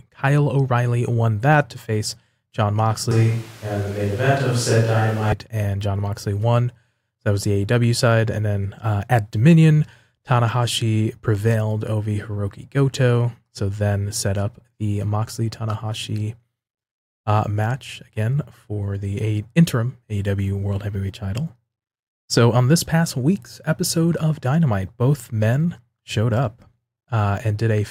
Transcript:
Kyle O'Reilly won that to face Jon Moxley and the main event of said Dynamite, and Jon Moxley won. That was the AEW side. And then uh, at Dominion, Tanahashi prevailed over Hiroki Goto. So then set up the Moxley Tanahashi uh, match again for the A- interim AEW World Heavyweight title. So on this past week's episode of Dynamite, both men showed up uh, and did a